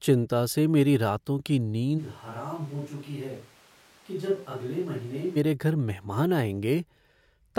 चिंता से मेरी रातों की नींद हराम हो चुकी है कि जब अगले महीने मेरे घर मेहमान आएँगे